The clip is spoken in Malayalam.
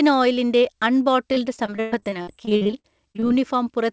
ഓയിലിന്റെ അൺബോട്ടിൽഡ് സംരംഭത്തിന് കീഴിൽ യൂണിഫോം